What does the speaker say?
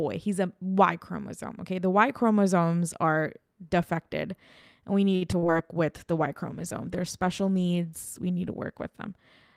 boy. He's a Y chromosome, okay? The Y chromosomes are defected and we need to work with the Y chromosome. there's special needs, we need to work with them.